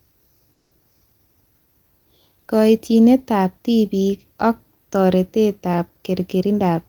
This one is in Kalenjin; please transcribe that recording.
Kaitinetab tibik ak toretetab kerkeindoab